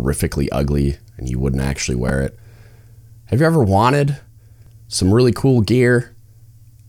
horrifically ugly and you wouldn't actually wear it? Have you ever wanted some really cool gear